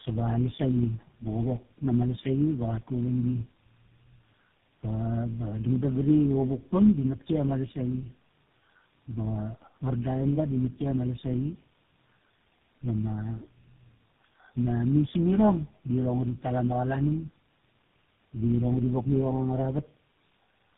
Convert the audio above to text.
sava lasaqi ba qa wok nama lsasqi va qa tu vamgi. Ba, ba dangdang qri i qa vukpam, di nap yey ama lasaqi. Ba qa, var da emga di nap yey ama lasaqi. Bama, ma, misam irong, dirong ngari tal ama qalanang ba irong ngari work nirong angara vat.